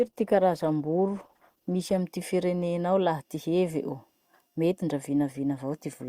ty karazam-boro misy amy ty firenenao laha ty hevy o? Mety ndra vinavina avao ty